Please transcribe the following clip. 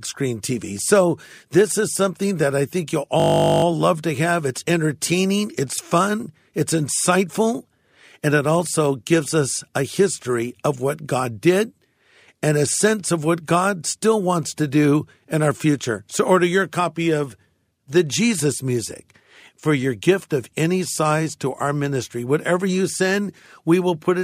screen TV. So this is something that I think you'll all love to have. It's entertaining. It's fun. It's insightful. And it also gives us a history of what God did and a sense of what God still wants to do in our future. So order your copy of the Jesus music for your gift of any size to our ministry. Whatever you send, we will put